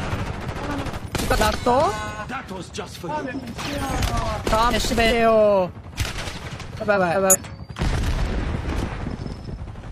カット勘弁してよやばいやばいやばい